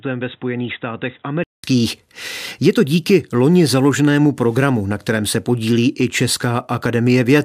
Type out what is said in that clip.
ve Spojených státech amerických. Je to díky loni založenému programu, na kterém se podílí i Česká akademie věd.